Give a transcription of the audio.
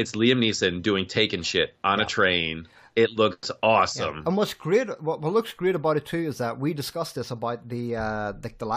it's Liam Neeson doing taken shit on yeah. a train. It looks awesome. Yeah. And what's great, what, what, looks great about it too, is that we discussed this about the uh, like the